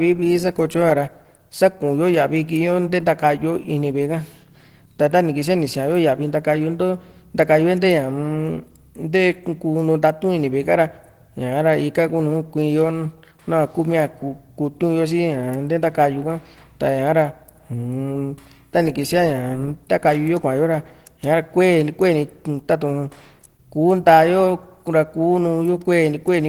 vii vii sakotyoyo´a ra saa kuu´yo yavi kii´yo nte ntaka´yu ini ve´e ka ta tani kisia ni siayo yavi ntakunto ntákayu´e u-n nte kúu ntu ntatu ve´e ka´ra ika kuu nùù kuii´yo nama kuu mii´aku kutiu´n yo sia nte ntakayu ta´ña ra uu-m tani kisia ña ntakayu yo kua´yo ra kueni kueni tatu´n kuu nta´yo ra kuu nùù´yo kueni kueni